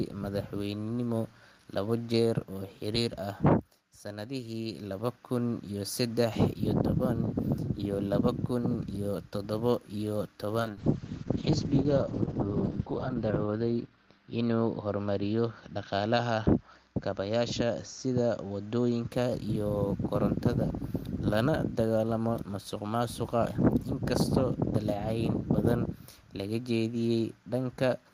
madaxweynenimo laba jeer oo xiriir ah, sanadihii laba kun iyo saddex iyo toban iyo laba kun iyo toddoba iyo toban. Xisbiga wuxuu ku andacooday inuu hormarinayo dhaqaalaha, kaabayaasha sida waddooyinka iyo korontada, lana dagaalamayo musuqmaasuqa, inkastoo dhaleecayn badan laga jeediyay dhanka